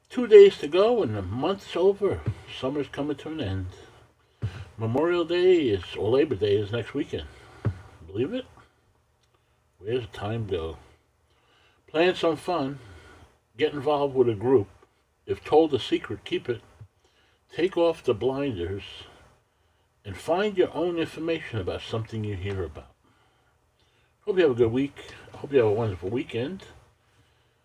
Two days to go and the month's over. Summer's coming to an end. Memorial Day is, or Labor Day is next weekend. Believe it? Where's the time go? Plan some fun. Get involved with a group. If told a secret, keep it. Take off the blinders and find your own information about something you hear about. Hope you have a good week hope you have a wonderful weekend.